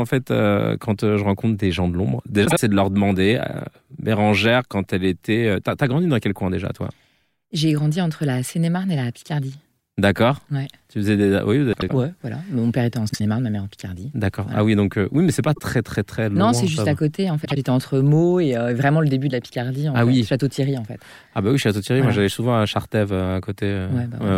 fait, euh, quand je rencontre des gens de l'ombre, déjà, c'est de leur demander. Euh, Bérangère, quand elle était, t'as as grandi dans quel coin déjà, toi J'ai grandi entre la Seine-et-Marne et la Picardie. D'accord. Ouais. Tu faisais des. Oui, d'accord. Ouais, voilà. Mon père était en cinéma, ma mère en Picardie. D'accord. Ah oui, donc. Euh, oui, mais c'est pas très, très, très Non, c'est juste à côté, en fait. J'étais entre Meaux et euh, vraiment le début de la Picardie. Ah oui. Château-Thierry, en fait. Ah bah oui, Château-Thierry. Moi, j'allais souvent à Chartève, euh, à côté. Bah ouais, voilà,